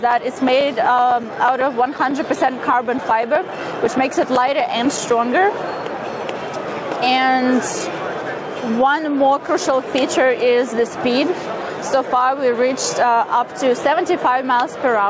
that it's made um, out of 100% carbon fiber, which makes it lighter and stronger. And one more crucial feature is the speed. So far we reached uh, up to 75 miles per